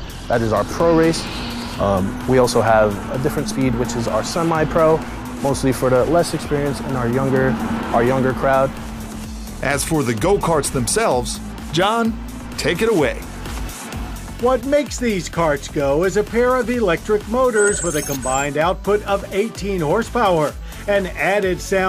That is our pro race. Um, we also have a different speed, which is our semi-pro, mostly for the less experienced and our younger, our younger crowd. As for the go-karts themselves, John, take it away. What makes these carts go is a pair of electric motors with a combined output of 18 horsepower, an added sound